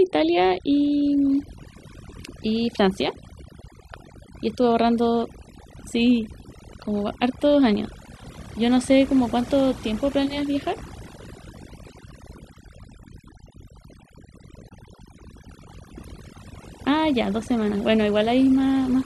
Italia y, y Francia. y estuve ahorrando, sí, como hartos años. Yo no sé como cuánto tiempo planeas viajar. Ah, ya, dos semanas. Bueno, igual ahí es más, más